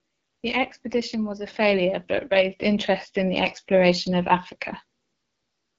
The expedition was a failure but raised interest in the exploration of Africa.